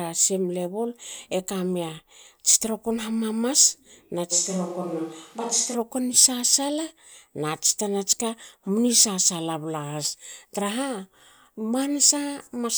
same level ekamia trekon hamamas nats terokon bats terokon sasala. nats tanats ka mni sasala bla has. traha mansa